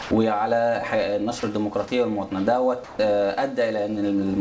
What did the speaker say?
وعلى نشر الديمقراطيه والمواطنه دوت آه، ادى الى ان الموضوعات